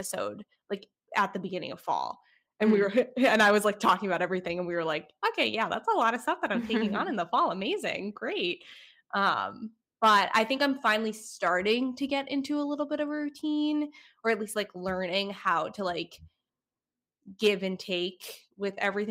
episode like at the beginning of fall and we hmm. were, and I was like talking about everything, and we were like, okay, yeah, that's a lot of stuff that I'm taking on in the fall. Amazing, great. Um, but I think I'm finally starting to get into a little bit of a routine, or at least like learning how to like give and take with everything